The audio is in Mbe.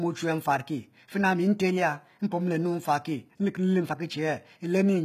m faki fina mi ntelia nukile nu mfaki che e elenu